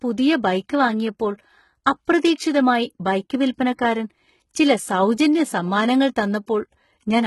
പുതിയ ബൈക്ക് വാങ്ങിയപ്പോൾ അപ്രതീക്ഷിതമായി ബൈക്ക് വിൽപ്പനക്കാരൻ ചില സൗജന്യ സമ്മാനങ്ങൾ തന്നപ്പോൾ ഞാൻ